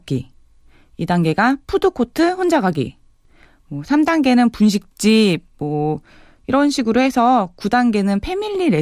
먹기. 2단계가 푸드코트 혼자 가기. 뭐 3단계는 분식집, 뭐, 이런 식으로 해서 9단계는 패밀리